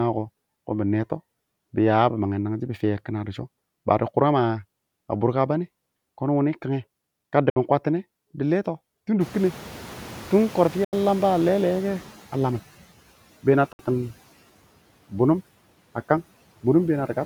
wɔk bɪ nɛts bɪya bɪ mans nanshi bɪ fɛwɛ kina dɪ shɔ dɪ kʊram a dʊrka bɛnɛ kʊn wim kɪngnɛ ka dibʊn kwattinɛ dɪ lɛtɔ tʊn dɪ kinəng a lambɔn ba lɛlɛ kɛ a lamɪn bɛɛn a tattim bʊnʊn a kang bʊnʊm ɪng bɛɛn a rika a